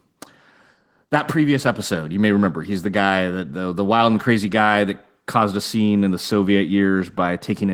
that previous episode, you may remember, he's the guy that the, the wild and crazy guy that caused a scene in the Soviet years by taking a